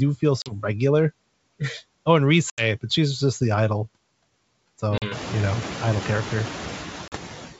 do feel so regular. oh, and Rise, but she's just the idol, so mm. you know idol character.